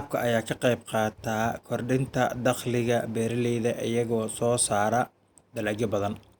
ayaa ka qayb qaata kordhinta dakhliga beeralayda iyagoo soo saaraya dalagyo badan.